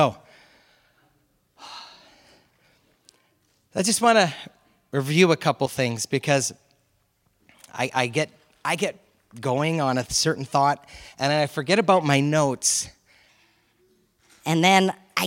I just want to review a couple things because I, I get I get going on a certain thought and I forget about my notes. And then I